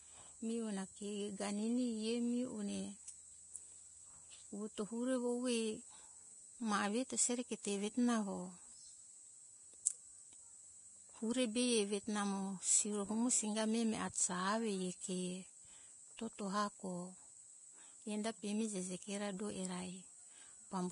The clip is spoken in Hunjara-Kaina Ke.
mihona ke ganini hio mi one vuto hure vovue ma evi to sereketo eveto na ro hure be eveto namo siro homosi singa meme asija avo ke toto hako enda pemi seke ra do era pambuto